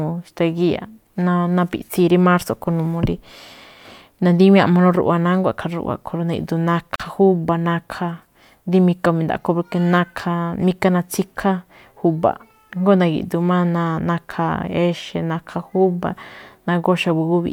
xtagíya̱ꞌ. Naa napiꞌtsii̱ rí márso̱ a̱ꞌkhue̱n n uu rí, nadíwiáa̱nꞌ máꞌ ruꞌwa, nánguá máꞌ i̱ꞌkha̱ ruꞌwa. A̱ꞌkhue̱n na̱gi̱ꞌdu̱u̱n nakha júba̱ nakha rí mika mi̱ndaꞌkho porque nakha natsikhá ju̱ba̱ꞌ, jngó na̱gi̱ꞌdu̱u̱n máꞌ nakha exe̱ nakha nakha júba̱. Nagóó xa̱bo̱ gówi̱ꞌíí